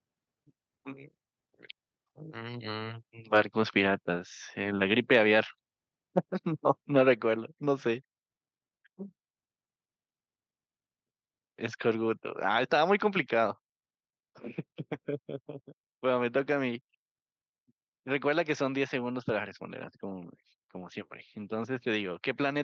Mm, mm, Barcos piratas. En la gripe aviar. No, no recuerdo, no sé. Escorbuto. Ah, estaba muy complicado. Bueno, me toca a mí. Recuerda que son 10 segundos para responder, así como, como siempre. Entonces te digo, ¿qué planeta